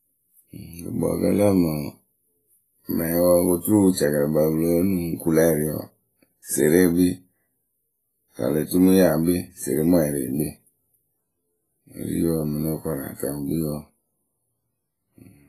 kɨkpǝǝkǝ lǝ ǝmǝ mɛŋwǝ kɨ oturu wɨcɛkɛlɛkpǝ wɨ lo onuŋ kulɛrɩ wǝǝ sereyǝ kpii. Saletumuyayǝ kpii, seremwɛrɩ kpii wɨ ri wǝǝ mɨ nóo koru atɛŋ wɨ kpii wǝǝ.